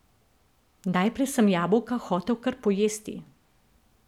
Najprej sem jabolka hotel kar pojesti.